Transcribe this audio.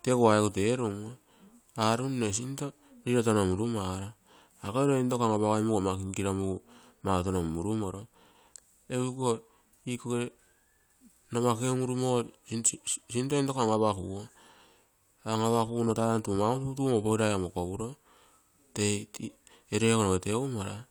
tegu aigu terum oo arum nne tegirai sinto riro tono murumaro, akoi roi ama kinkirogonumugu mautono mun-murumoro, egu, koge numakuge un-uru mogo sinto intoko an-apakuogo, an apakumo nno tainoio maumonto tuuio opogirai ogo moo mokopuro, tei erego noge teumara,